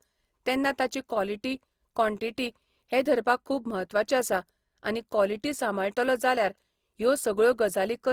तेन्ना ताची quality quantity हे धरपाक खूब म्हत्वाचें आसा आनी कॉलिटी सांबाळटलो जाल्यार ह्यो सगळ्यो गजाली